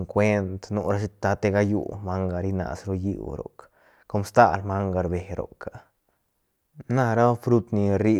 cincuent nurashi ta sa tegallú manga ri nas ro lliú roc com stal manga rbe roc a na ra frut ni rri